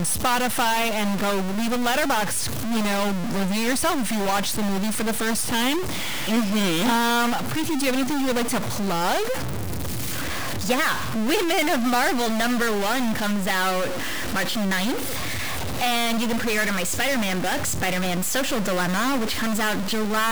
Spotify and go leave a letterbox, you know, review yourself if you watch the movie for the first time. Mm-hmm. Um, Preeti, do you have anything you would like to plug? Yeah, Women of Marvel number one comes out March 9th. And you can pre order my Spider Man book, Spider Man Social Dilemma, which comes out